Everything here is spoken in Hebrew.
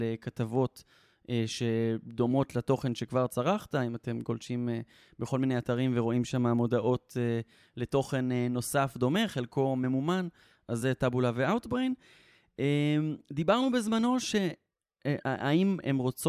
אה, כתבות. אה, שדומות לתוכן שכבר צרכת, אם אתם גולשים אה, בכל מיני אתרים ורואים שם מודעות אה, לתוכן נוסף דומה, חלקו ממומן, אז זה טאבולה ואוטבריין. דיברנו בזמנו שהאם הן רוצות